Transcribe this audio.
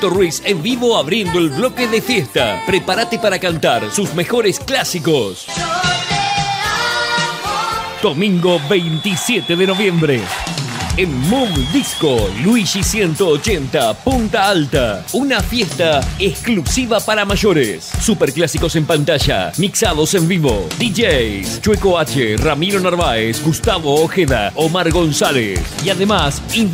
Ruiz en vivo abriendo el bloque de fiesta. Prepárate para cantar sus mejores clásicos. Domingo 27 de noviembre en Moon Disco Luigi 180 Punta Alta. Una fiesta exclusiva para mayores. Superclásicos en pantalla, mixados en vivo. DJs Chueco H, Ramiro Narváez, Gustavo Ojeda, Omar González. Y además,